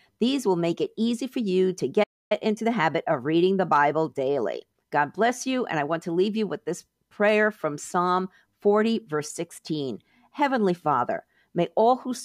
These will make it easy for you to get into the habit of reading the Bible daily. God bless you, and I want to leave you with this prayer from Psalm 40, verse 16. Heavenly Father, May all who